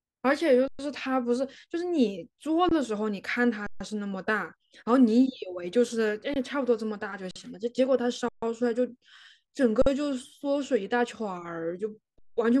而且就是它不是就是你做的时候，你看它是那么大，然后你以为就是哎差不多这么大就行了，这结果它烧出来就整个就缩水一大圈儿，就完全